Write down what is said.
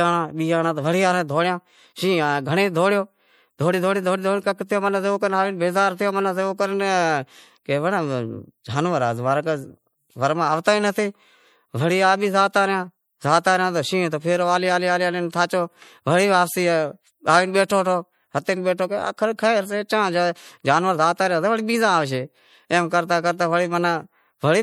بینہانڑا تو وڑے آوی دہوڑیا، شینہں گھنڑے ئی دہوڑیو دہوڑی دہوڑی تنگ تھیو ماناں بیزار تھیو زیوو کر ماناں جانور تو مارے ور ماہ آوتا ئی نتھی، وڑے شینہں ہالے ہالے تھاچو وڑے واپسی آئے بیٹھو ہتو کہ خیر سئے چاں زاشیں، جانور تو آتا ئی راشیں ایم کرتا کرتا وڑے